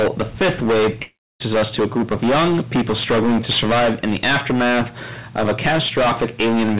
The Fifth Wave, introduces us to a group of young people struggling to survive in the aftermath of a catastrophic alien